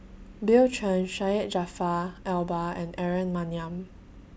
Bill Chen Syed Jaafar Albar and Aaron Maniam